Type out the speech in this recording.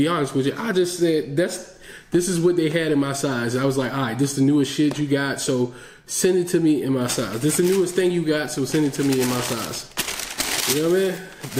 be honest with you. I just said that's this is what they had in my size. I was like, all right, this is the newest shit you got, so send it to me in my size. This is the newest thing you got, so send it to me in my size. You know what I mean?